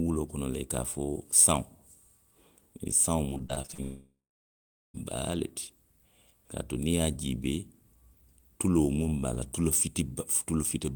woloo kono loŋ, i ka fo saŋo. saŋo mu daafeŋ baa le ti. Kaatu niŋ ye a jiibee. tuloo miŋ be a la, tulu fitiba, tulu fiti